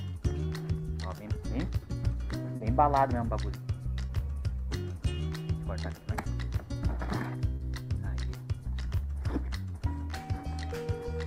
Ó, bem, bem, bem embalado mesmo o bagulho. Deixa eu cortar aqui.